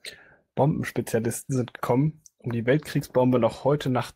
Bombenspezialisten sind gekommen, um die Weltkriegsbombe noch heute Nacht